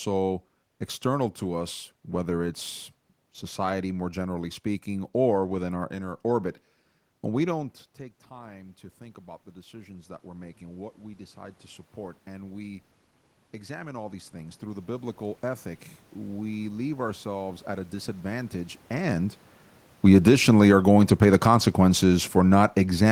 also external to us, whether it's society more generally speaking or within our inner orbit. When we don't take time to think about the decisions that we're making, what we decide to support, and we examine all these things through the biblical ethic, we leave ourselves at a disadvantage and we additionally are going to pay the consequences for not examining